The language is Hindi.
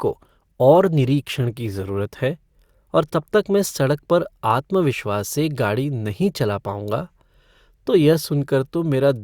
को और निरीक्षण की ज़रूरत है और तब तक मैं सड़क पर आत्मविश्वास से गाड़ी नहीं चला पाऊंगा, तो यह सुन कर तो मेरा तो